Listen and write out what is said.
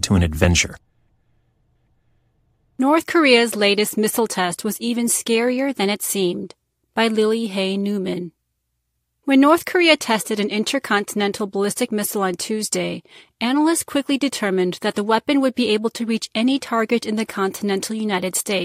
to an adventure. North Korea's latest missile test was even scarier than it seemed by Lily Hay Newman. When North Korea tested an intercontinental ballistic missile on Tuesday, analysts quickly determined that the weapon would be able to reach any target in the continental United States.